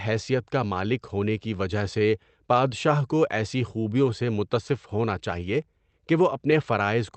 حیثیت کا مالک ہونے کی وجہ سے پادشاہ کو ایسی خوبیوں سے متصف ہونا چاہیے کہ وہ اپنے فرائض